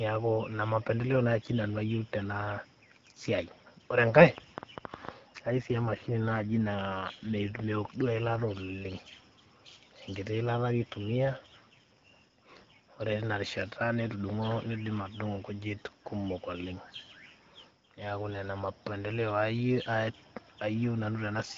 niaku ina mapendeleo naaji nanu ayieu tena siai ore enkae kayieu sii emashini naaji naa mewok duo eilata oleng enkiti ilata ake itumia ore tina rishata netudung'o nidim atudung'o inkujit kumok oleng niaku nena mapendeleo ayieu nanu tena